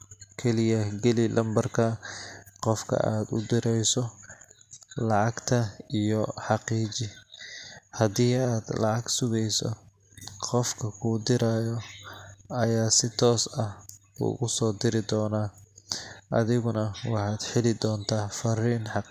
kaliya gali lambarka qofka aad u direyso, lacagta, iyo xaqiiji. Haddii aad lacag sugayso, qofka kuu diraya ayaa si toos ah kuugu soo diri doona, adiguna waxaad heli doontaa fariin